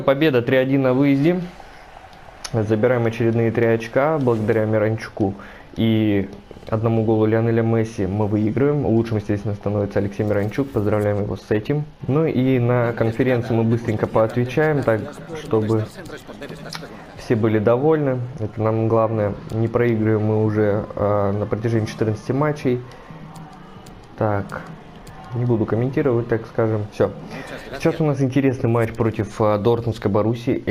победа 3-1 на выезде. Забираем очередные 3 очка благодаря Миранчуку и одному голу Лионеля Месси мы выигрываем. Лучшим, естественно, становится Алексей Миранчук. Поздравляем его с этим. Ну и на конференцию мы быстренько поотвечаем, так, чтобы все были довольны. Это нам главное. Не проигрываем мы уже э, на протяжении 14 матчей. Так, не буду комментировать, так скажем. Все. Сейчас у нас интересный матч против э, Дортмундской Баруси,